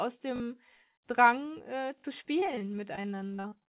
aus dem Drang äh, zu spielen miteinander